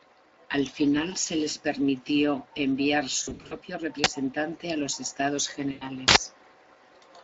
Al final, se les permitió enviar su propio representante a los Estados Generales.